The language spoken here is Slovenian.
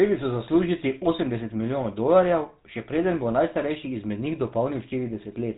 so zaslužiti osemdeset milijonov dolarjev, še preden bo najstarejši izmed njih dopolnil štirideset let.